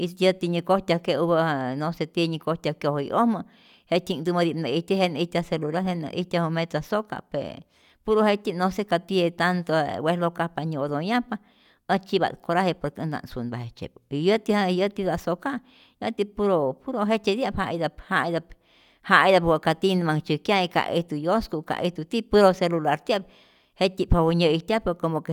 it yäti nä kojtyajke'upä no se tiyä nä kyojtyaj kyoji'ojmä, jetji'nhtumäti'p nä ijtyaj jnä ijtyaj celaular, jenä ijtyaju metza soka p, puro jet'tyip no se ka tiyä tanto jee wejlokajpa nyä'otonhyajpa, ät tzyi'pa't coraje por que ät nta't sunpa jejtzyepä y yäti je yätita'p soka'i yäti puro puro jejtzyeti'ap ja itäp ja itäp ja itap wa'ka tiyä nä manh tzyäjkyaje, ka ijtu yosku ka ijtu tiyä puro celularti'ap jet'tyi'p jowi nyä'ijtyajpa como que